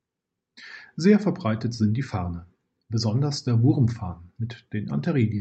Sehr verbreitet sind die Farne, besonders der Wurmfarn mit den Antheridien.